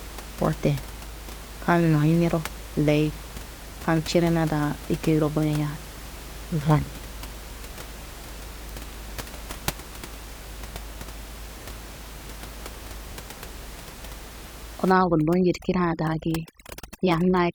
Wote kam noyiniro leyi, kam cirina da ekeyiro goyeya. Kuna gullu njedikina da geyi yam laayi